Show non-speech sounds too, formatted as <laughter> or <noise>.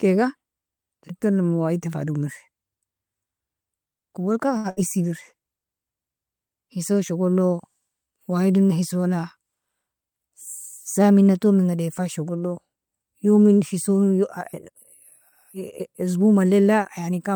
firgikega diktorn mawiedta fadomir, awalka faisigir hison shogolo mawiedoni hisona saa minaton minga defan shogolo youmin hisona <hesitation> isboalila yani kam